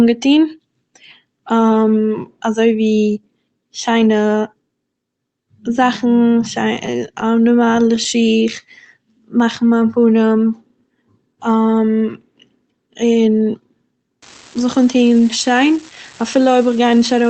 אנגעטוהן אזוי ווי שיינע זאכן שיינע א נארמאלע שיך, מאכן מיין פנים און.. זיך אנטוהן שטיין, אפילו אויב איך גיי נישט ארויס,